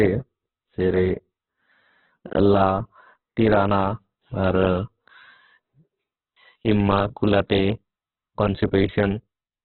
जये छिल्लि ल तिरन immaculate conception